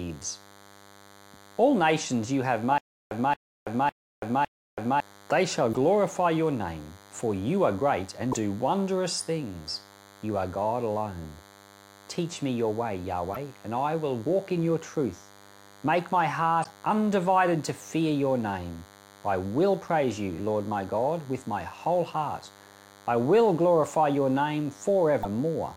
deeds. All nations you have made they shall glorify your name, for you are great and do wondrous things. You are God alone. Teach me your way, Yahweh, and I will walk in your truth. Make my heart undivided to fear your name. I will praise you, Lord my God, with my whole heart. I will glorify your name forevermore.